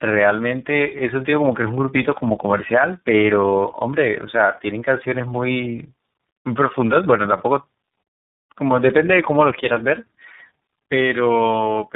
realmente he sentido como que es un grupito como comercial, pero, hombre, o sea, tienen canciones muy, muy profundas. Bueno, tampoco, como depende de cómo los quieras ver. pero,